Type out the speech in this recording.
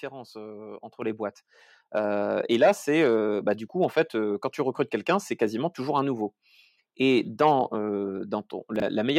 différences entre les boîtes. et là, c'est bah, du coup, en fait, quand tu recrutes quelqu'un, c'est quasiment toujours un nouveau. Et dans, euh, dans ton, la, meilleure